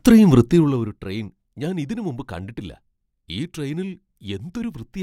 ഇത്രയും വൃത്തിയുള്ള ഒരു ട്രെയിൻ ഞാൻ ഇതിനു മുമ്പ് കണ്ടിട്ടില്ല! ഈ ട്രെയിനിൽ എന്തൊരു വൃത്തിയാ